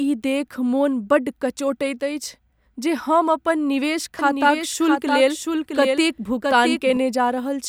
ई देखि मन बड़ कचोटैत अछि जे हम अपन निवेश खाताक शुल्कलेल कतेक भुगतान कयने जा रहल